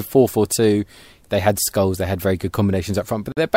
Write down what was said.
4 4 2. They had Scholes, they had very good combinations up front, but they're